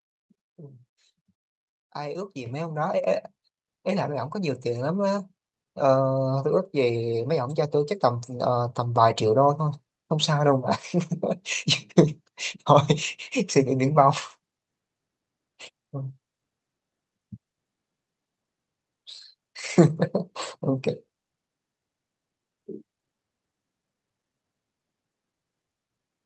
Ừ. ai ước gì mấy ông đó ấy, ấy, ấy là mấy ông có nhiều tiền lắm á ờ, tôi ước gì mấy ông cho tôi chắc tầm ờ, tầm vài triệu đô thôi không sao đâu mà thôi suy nghĩ biển bao Ok.